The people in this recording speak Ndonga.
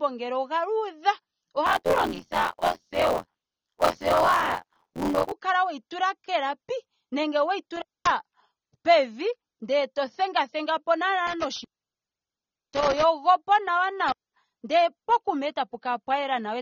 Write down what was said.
ngele oga luudha ohatu longitha othewa. othewa wuna oku kala weyi tula kelapi nenge weyi tula pevi ndele to thengathengapo nawa nawa yogopo nawa nawa ndela pokuma tapu kala pa yela nawa